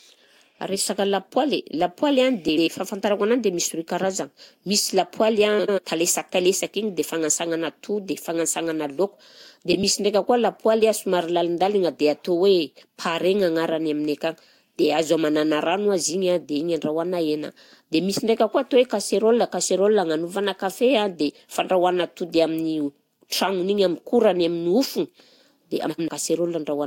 Resaka lapoaly, lapoaly a dia fahafantarako anany dia misy roy karazagna, misy lapoaly a talesatalesaka igny dia fagnasagnana atody, fagnasagnana laoka, dia misy ndraika koa lapoaly a somary lalindaligna dia atao hoe paregna agnarany aminay akagny, dia azo amanana rano a izy iny a dia iny andrahoana hena, dia misy ndraika koa atao hoe kaseraola, kaseraola agnanovana café a dia fandrahoana atody amin'io tragnony igny, am'korany, am'nofony dia aminà kaseraola andrahoana